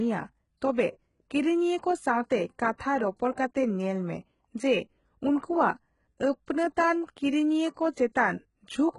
ᱠᱟᱹᱢᱤᱭᱟ, ᱛᱚᱵᱮ ᱠᱤᱨᱤᱧᱤᱭᱟᱹ ᱠᱚ ᱥᱟᱣᱛᱮ ᱠᱟᱛᱷᱟ ᱨᱚᱯᱚᱲ ᱠᱟᱛᱮ ᱧᱮᱞᱢᱮ ᱡᱮ ᱩᱱᱠᱩᱣᱟᱜ ᱟᱹᱯᱱᱟᱹᱛᱟᱱ ᱠᱤᱨᱤᱧᱭᱟᱹ ᱠᱚ ᱪᱮᱛᱟᱱ ᱡᱷᱩᱠ